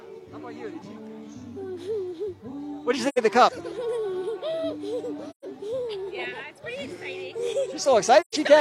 How about you? you? what did you think of the cup? Yeah, it's pretty exciting. She's so excited she can't